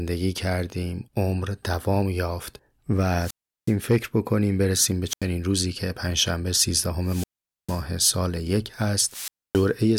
زندگی کردیم عمر دوام یافت و فکر بکنیم برسیم به چنین روزی که پنجشنبه 13 ماه سال یک است جرعه